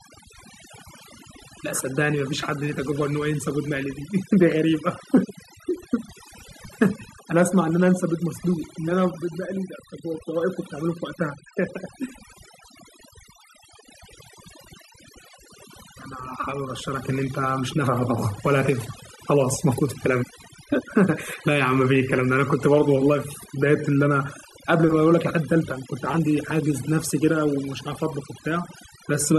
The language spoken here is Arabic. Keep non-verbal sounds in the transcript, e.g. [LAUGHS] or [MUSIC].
لا صدقني مفيش حد ليه تجربه ان هو ينسى بيض مقلي دي [LAUGHS] دي غريبه انا اسمع ان انا انسى بيض مسلوق ان انا بيض مقلي ده انت بتبقى واقف وبتعمله في وقتها [LAUGHS] انا حابب ابشرك ان انت مش نافع في طبخ ولا هتنفع خلاص مفقود الكلام ده [LAUGHS] لا يا عم مفيش الكلام ده انا كنت برضو والله في بدايه اللي انا قبل ما اقول لك لحد ثالثه انا كنت عندي حاجز نفسي كده ومش عارف اطبخ وبتاع بس